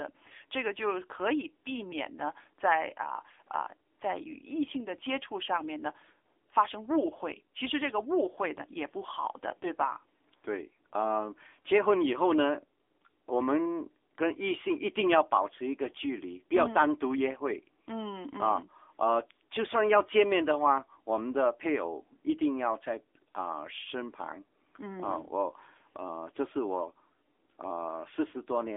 的，这个就可以避免呢，在啊啊。在与异性的接触上面呢，发生误会，其实这个误会呢也不好的，对吧？对，啊，结婚以后呢，我们跟异性一定要保持一个距离，不要单独约会。嗯，啊啊，就算要见面的话，我们的配偶一定要在啊身旁。嗯啊，我啊，这是我啊四十多年